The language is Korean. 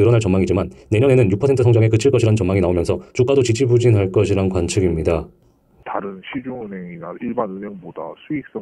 늘어날 전망이지만 내년에는 6% 성장에 그칠 것이란 전망이 나오면서 주가도 지지부진할 것이란 관측입니다. 다른 시중은행이나 일반 은행보다 수익성이